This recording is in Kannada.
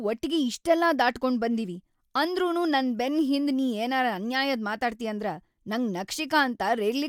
ಒಟ್ಟಿಗಿ ಇಷ್ಟೆಲ್ಲಾ ದಾಟಗೊಂಡ್‌ ಬಂದಿವಿ ಅಂದ್ರನೂ ನನ್‌ ಬೆನ್‌ ಹಿಂದ್‌ ನೀ ಏನರೇ ಅನ್ಯಾಯದ್‌ ಮಾತಾಡ್ತಿ ಅಂದ್ರ ನಂಗ್ ನಖಶಿಖಾಂತ